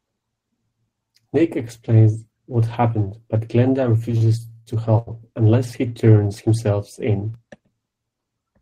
Nick explains what happened, but Glenda refuses to help unless he turns himself in.